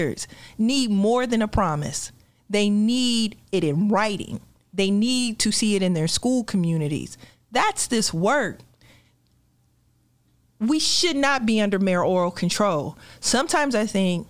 need more than a promise. They need it in writing. They need to see it in their school communities. That's this work. We should not be under mayoral control. Sometimes I think